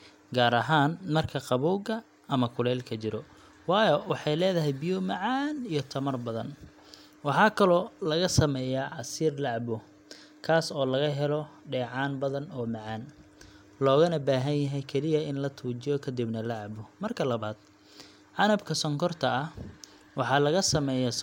gaar ahaan marka qabowga ama kulaylka jiro, waayo waxay leedahay biyo macaan iyo tamar badan. Waxaa kaloo laga sameeyaa casiir la cabo, kaas oo laga helo dheecaan badan oo macaan, loogana baahan yahay kaliya in la tuujiyo kadibna la cabbo. Marka labaad, canabka sonkorta ah waxaa laga sameeyaa